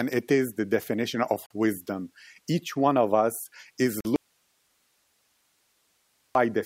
and it is the definition of wisdom each one of us is looking by